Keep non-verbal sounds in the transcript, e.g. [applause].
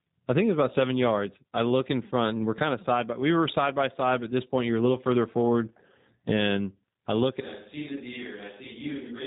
I think it was about seven yards. I look in front and we're kind of side by we were side by side, but at this point you're a little further forward. And I look and I see the deer and I see you and you [laughs] raise